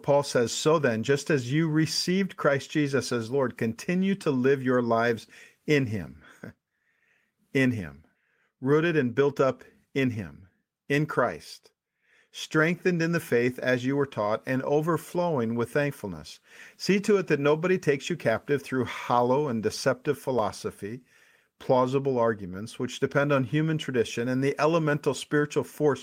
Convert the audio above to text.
Paul says, So then, just as you received Christ Jesus as Lord, continue to live your lives in Him. in Him. Rooted and built up in Him, in Christ. Strengthened in the faith as you were taught, and overflowing with thankfulness. See to it that nobody takes you captive through hollow and deceptive philosophy plausible arguments, which depend on human tradition and the elemental spiritual forces